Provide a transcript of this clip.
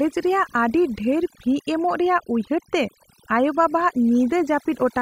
ᱨᱮᱭᱟᱜ ᱟᱹᱰᱤ ᱰᱷᱮᱨ ᱯᱷᱤ ᱮᱢᱚᱜ ᱨᱮᱭᱟᱜ ᱩᱭᱦᱟᱹᱨ ᱛᱮ ᱟᱭᱳᱼᱵᱟᱵᱟᱼᱟᱜ ᱧᱤᱫᱟᱹ ᱡᱟᱹᱯᱤᱫ ᱚᱴᱟᱝ